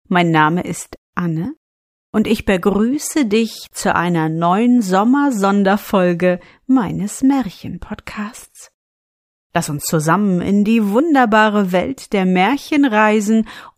Mein Name ist Anne und ich begrüße dich zu einer neuen Sommersonderfolge meines Märchenpodcasts. Lass uns zusammen in die wunderbare Welt der Märchen reisen